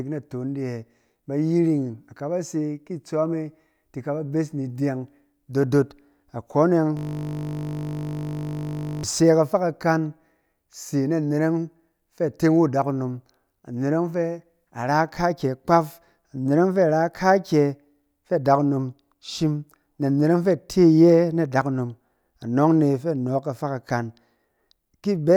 naton de ye? Ba yiring a kaba se ki itsɔm e ti kaba bes ni idyɛng dood dood, akɔn e yɔng isɛ kafa kakan se na anet yɔng fɛ a teng wu adakunom, anet yɔng fɛ a na kakyɛ kpaff, anet anet yɔng fe ate iye na adakunom. Anɔng ne fɛ a nɔɔk kafa kakan. Ki ibɛ